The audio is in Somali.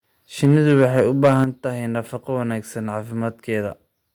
Shinnidu waxay u baahan tahay nafaqo wanaagsan caafimaadkeeda.